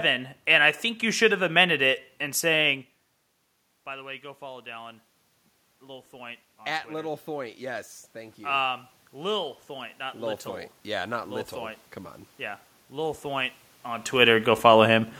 and I think you should have amended it and saying, by the way, go follow Dallen, Lil Thoint at Twitter. Little Thoint. Yes, thank you. Um, Lil Thoint, not Lil Little. Thoint. Yeah, not Lil Little. Thoint. Come on. Yeah, Lil Thoint on Twitter. Go follow him.